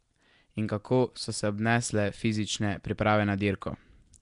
In kako so se obnesle fizične priprave na dirko?